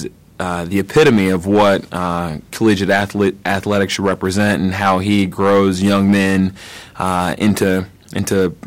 uh, the epitome of what uh, collegiate athlete, athletics should represent and how he grows young men uh, into into